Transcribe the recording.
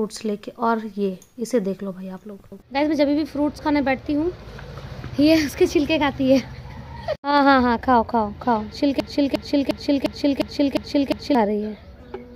fruits लेके और ये इसे देख लो भाई आप लोग गाइज मैं जब भी फ्रूट्स खाने बैठती हूँ ये उसके छिलके खाती है हाँ हाँ हाँ खाओ खाओ खाओ छिलके खा रही है